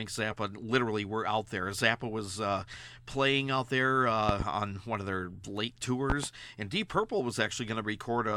Zappa literally were out there. Zappa was uh, playing out there uh, on one of their late tours, and Deep Purple was actually going to record